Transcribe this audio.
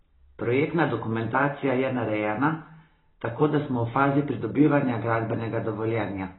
Projektna dokumentacija je narejena, tako da smo v fazi pridobivanja gradbenega dovoljenja.